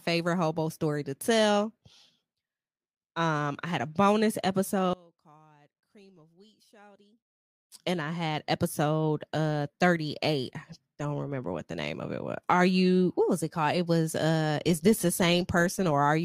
favorite hobo story to tell. Um, I had a bonus episode called "Cream of Wheat Shouty," and I had episode uh thirty-eight. don't remember what the name of it was. Are you? What was it called? It was uh, is this the same person, or are